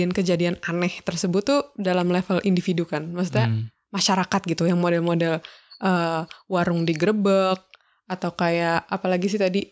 kejadian-kejadian uh, aneh tersebut tuh dalam level individu kan. Maksudnya hmm. masyarakat gitu yang model-model uh, warung digerebek atau kayak apalagi sih tadi